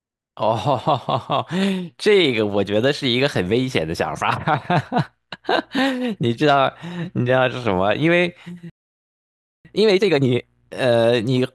哦，这个我觉得是一个很危险的想法。你知道，你知道是什么？因为，因为这个你，呃，你，